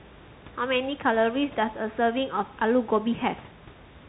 how many calories does a serving of Alu Gobi have